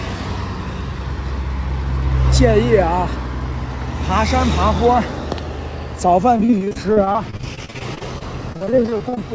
建议啊，爬山爬坡，早饭必须吃啊！我这是供不